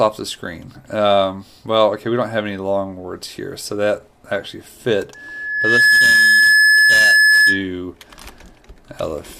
off the screen. Um, well, okay, we don't have any long words here, so that actually fit. But let's change cat to